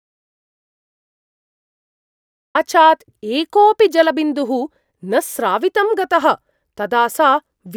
मुम्बैदिल्लीद्रुतमार्गे काचात् एकोपि जलबिन्दुः न स्रावितं गतः तदा सा